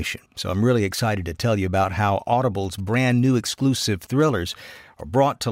So I'm really excited to tell you about how Audible's brand new exclusive thrillers are brought to